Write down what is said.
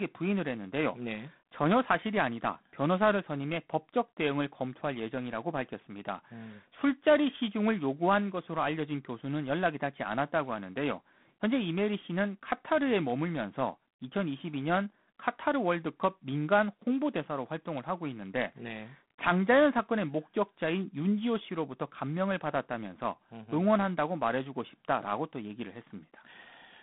부인을 했는데요. 네. 전혀 사실이 아니다. 변호사를 선임해 법적 대응을 검토할 예정이라고 밝혔습니다. 음. 술자리 시중을 요구한 것으로 알려진 교수는 연락이 닿지 않았다고 하는데요. 현재 이메리 씨는 카타르에 머물면서 2022년 카타르 월드컵 민간 홍보대사로 활동을 하고 있는데 네. 장자연 사건의 목격자인 윤지호 씨로부터 감명을 받았다면서 응원한다고 말해주고 싶다라고 또 얘기를 했습니다.